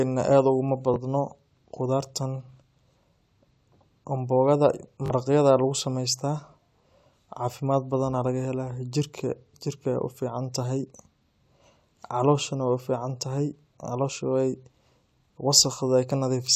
aad ogumaa badnoo qudaartan ambogadaa maraaqyada laguu sameystaa cafimaad badaana lagaa helaa jirkaa jirkey uu ficaan tahaay. calooshana wey uu ficaan tahaay caloshaa wey wasaaq deey kaa nadifiisa.